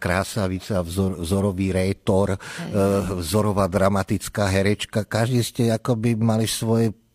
krásavica, vzor, vzorový rétor, eh, vzorová dramatická herečka. Každý ste akoby mali svoje